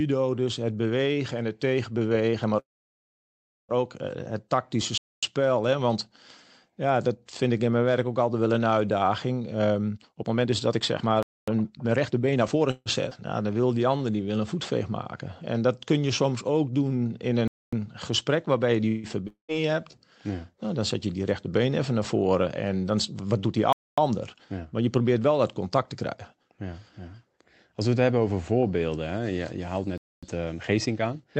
judo, dus het bewegen en het tegenbewegen, maar ook eh, het tactische spel. Hè? Want ja, dat vind ik in mijn werk ook altijd wel een uitdaging. Ehm, op het moment dus dat ik zeg maar een, mijn rechterbeen naar voren zet, nou, dan wil die ander die wil een voetveeg maken. En dat kun je soms ook doen in een gesprek waarbij je die verbinding niet hebt. Ja. Nou, dan zet je die rechterbeen even naar voren en dan, wat doet die ander? Maar je probeert wel dat contact te krijgen. Ja, Als we het hebben over voorbeelden, hè? Je, je, haalt net uh, Geesink aan. Ja.